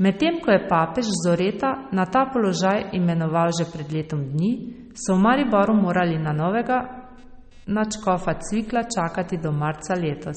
Medtem ko je papež Zoreta na ta položaj imenoval že pred letom dni, so v Mariboru morali na novega nadškofa Cvikla čakati do marca letos.